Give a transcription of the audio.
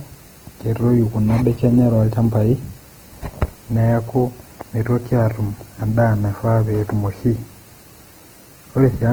keitoyu kuna indaki enche too ilchambai, neaku meitoki aatum endaa naifaa peetum oshi. Ore sii